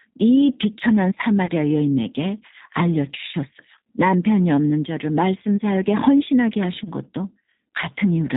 이 비천한 사마리아 여인에게 알려주셨어요. 남편이 없는 저를 말씀 사역에 헌신하게 하신 것도 같은 이유라는